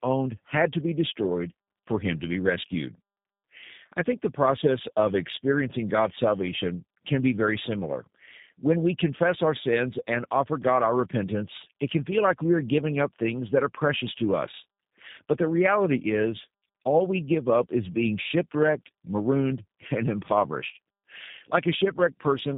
owned had to be destroyed for him to be rescued. I think the process of experiencing God's salvation can be very similar. When we confess our sins and offer God our repentance, it can feel like we are giving up things that are precious to us. But the reality is, all we give up is being shipwrecked, marooned, and impoverished. Like a shipwrecked person